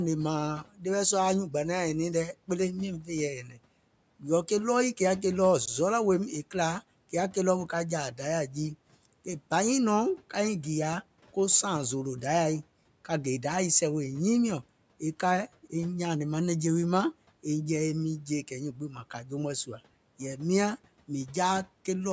mȧȧŋ ɗeweɛ̀ sua anyuùŋ gbànaŋ nyàŋ nyɛ̀nɛìŋ lɛ, kpele miȧŋ fè yɛi nyɛ̀nɛ̀ŋ, because ke ɗɔɔ yii kè yaȧ ke ɗɔ̀ɔ̀ zɔlɔ̀ weèim, e kìlà kè yaȧ ke ɗɔɔ wèè ka jȧȧ Dayà jii, ke bȧ nyiŋ nɔ̀ɔŋ ka nyiŋ gììyȧ kò sààŋ zòòlò Dayȧi, ka gè Dayà e sɛ̀ wèè nyiiŋ miɔ̀ŋ, e ka e nyȧȧnè maŋ nɛ̀ŋje wi mȧŋ e jɛi eiŋ miŋ jè, kɛ̀ nyùùŋ gbiŋ maŋ kȧ je mɔ̀ɛ̀ sùȧ, yɛi miȧŋ mìŋ jaa ɗɔ̀ɔ̀